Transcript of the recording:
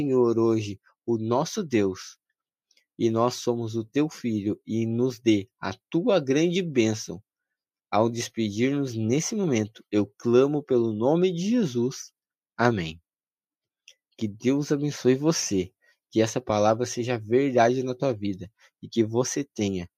Senhor, hoje o nosso Deus e nós somos o teu filho e nos dê a tua grande bênção. Ao despedir-nos nesse momento, eu clamo pelo nome de Jesus. Amém. Que Deus abençoe você, que essa palavra seja verdade na tua vida e que você tenha